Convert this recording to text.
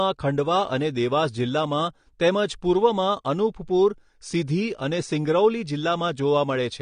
ખંડવા અને દેવાસ જિલ્લામાં તેમજ પૂર્વમાં અનૂપપુર, સિધી અને સિંગરૌલી જિલ્લામાં જોવા મળે